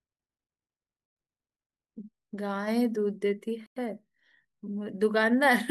गाय दूध देती है मु- दुकानदार